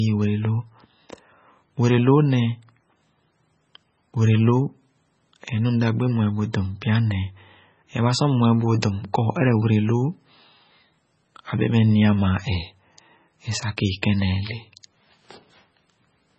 i-wereloo. Wereloo nee. Wereloo, ēē nu mda gbi mue bu dum pya nēē. Ābā sor mmue bu ō dum kɔr ō ere wereloo, ābēē meh nia māā ēē é sah kii kèn nēē lè.